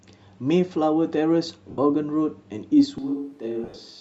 Mayflower Terrace Vaughan Road and Eastwood Terrace